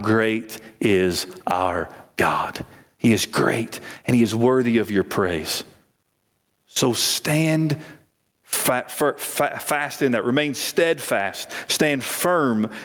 great is our God! He is great, and he is worthy of your praise. So stand fast in that. Remain steadfast. Stand firm